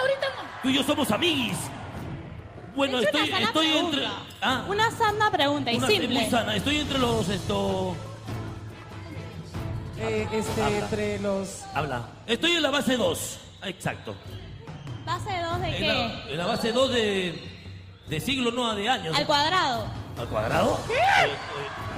ahorita no. Tú y yo somos amiguis. Bueno, estoy, estoy entre... Una sana pregunta y simple. Estoy entre los... esto... Eh, este, entre los... Habla. Estoy en la base 2. Exacto. ¿Base 2 de qué? La, la base 2 de, de siglo, no de años. ¿Al cuadrado? ¿Al cuadrado? ¿Qué? Eh,